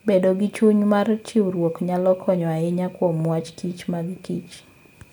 Bedo gi chuny mar chiwruok nyalo konyo ahinya kuom wach kich mag kich.